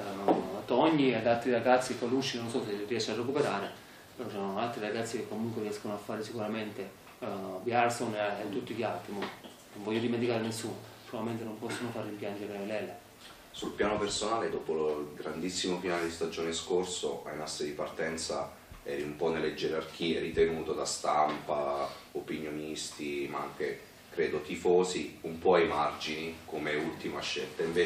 Togni ed altri ragazzi, Colucci non so se riesce a recuperare, però ci sono altri ragazzi che comunque riescono a fare sicuramente eh, Biarson e, e, tutti gli altri, ma non voglio dimenticare nessuno, probabilmente non possono far rimpiangere Lella. Sul piano personale, dopo il grandissimo finale di stagione scorso, ai nastri di partenza eri un po' nelle gerarchie ritenuto da stampa, opinionisti, ma anche credo tifosi, un po' ai margini come ultima scelta. Invece